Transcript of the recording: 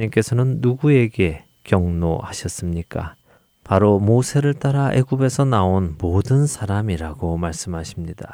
하나님께서는 누구에게 경노하셨습니까? 바로 모세를 따라 애굽에서 나온 모든 사람이라고 말씀하십니다.